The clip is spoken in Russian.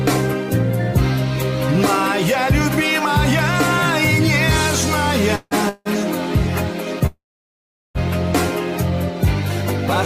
Моя любимая и нежная